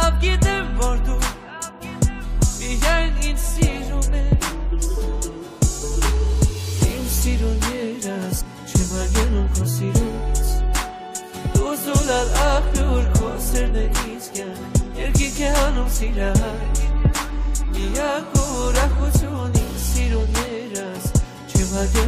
գիտեմ, որ դու միայն ինձ սիրում ես Իմ սիրուն երաս, չեմ ագենում քո սիրուս զուլ ալ աղբյուր քո սերն է ինձ կյանք Երկինք է հանում սիրահար Միակ ուրախություն ինձ սիրուն երաս Չեմ հագենում